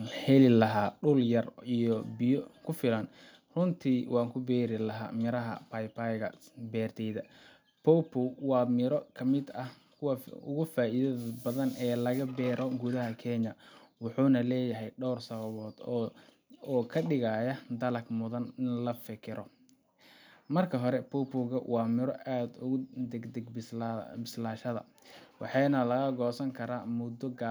heli laaha dul yar iyo biyo kufiilan runtii waan ku beeri laaha miraha baybayga beerteyda pawpaw waa miro ka miidah kuuwa ugu faidaada badhan Ee laga beero gudaaha kenya wuxuna leyaha dor sabaabod oo kaa digaaya daalak mudaan in laga fikiro marka hore pawpaw waa miro aad ugu dagdag bislaashada waaxena laga gosani kara mudo